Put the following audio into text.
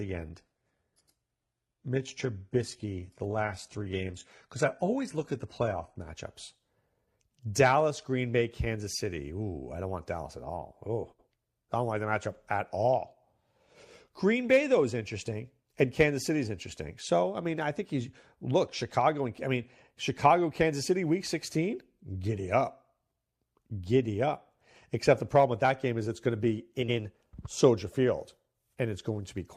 the end? Mitch Trubisky, the last three games, because I always look at the playoff matchups. Dallas, Green Bay, Kansas City. Ooh, I don't want Dallas at all. Ooh, I don't like the matchup at all. Green Bay, though, is interesting, and Kansas City is interesting. So, I mean, I think he's look Chicago and I mean Chicago, Kansas City, Week 16. Giddy up, giddy up. Except the problem with that game is it's going to be in Soldier Field, and it's going to be